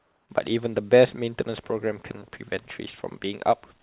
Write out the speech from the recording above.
but even the best maintenance programme can't prevent trees from being uprooted